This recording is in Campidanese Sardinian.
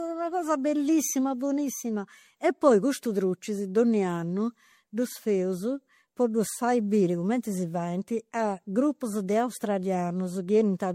cosa bellissima buonissima. E poi custus drucis, donni'annu po ddus fai biri cumenti si faint a grupus de australianus chi 'enint a